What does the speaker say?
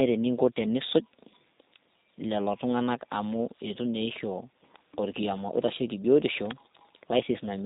eninko tenisuj lelo tung'anak amu itu neisho orkioma oitasheki biotisho license namirie